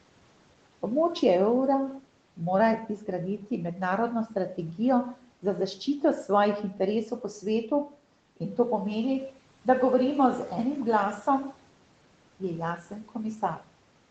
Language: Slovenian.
Območje evra mora izgraditi mednarodno strategijo za zaščito svojih interesov po svetu in to pomeni, da govorimo z enim glasom, je jasen komisar.